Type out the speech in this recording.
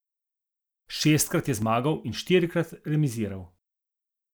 Šestkrat je zmagal in štirikrat remiziral.